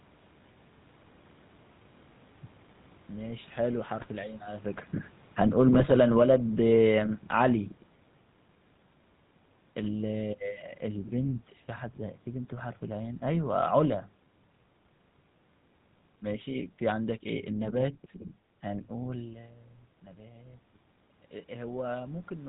ماشي حلو حرف العين على فكرة هنقول مثلا ولد آه، علي ال- آه، البنت في حد في بنت بحرف العين ايوه علا ماشي في عندك ايه النبات هنقول آه، نبات آه، هو ممكن